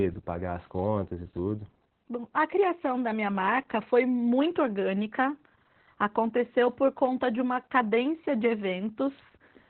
do pagar as contas e tudo? Bom, a criação da minha marca foi muito orgânica. Aconteceu por conta de uma cadência de eventos.